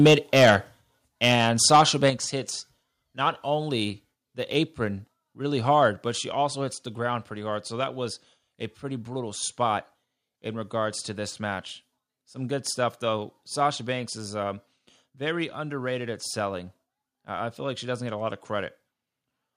midair. And Sasha Banks hits not only the apron really hard, but she also hits the ground pretty hard. So that was a pretty brutal spot in regards to this match. Some good stuff, though. Sasha Banks is um, very underrated at selling. Uh, I feel like she doesn't get a lot of credit.